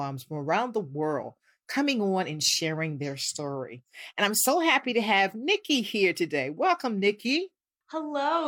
moms from around the world coming on and sharing their story. And I'm so happy to have Nikki here today. Welcome, Nikki. Hello.